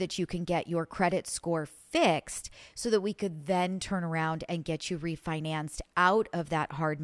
that you can get your credit score fixed so that we could then turn around and get you refinanced out of that hard